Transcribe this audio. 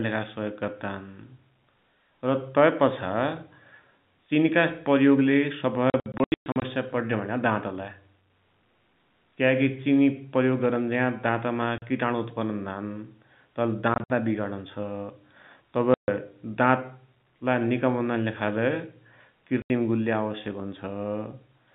गद्दाकी सहयोग गद्दान । र तै पाछा चिनीका प्रयोगले सवहै बढी समस्या पड्या भुण्या दातलाई, क्याकी चिनी प्रयोग गरुँन्ज्या दातमा किटाणु उत्पन्न हुनान्, तैले दातलाई विगारुन्छ । तवैकी दातलाई नीका बनुनाकी लेखालै कृतिम गुल्यो आवश्यक हुन्छ ।